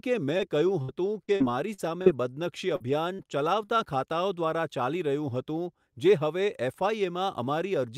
કે મેં કહ્યું હતું કે મારી સામે બદનક્ષી અભિયાન ચલાવતાં ખાતાઓ દ્વારા ચાલી રહ્યું હતું, જે હવે એફ.આઈ.એમાં અમારી અરજી